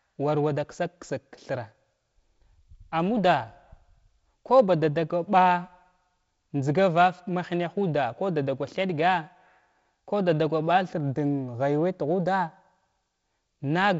war wa da ksak ksəkga kthira ammuda ku badada kwa njzga vavaki ma hənha udda ku dada kwa thədga ku dada kwa ɓathir dən ghya wətgha udda nagan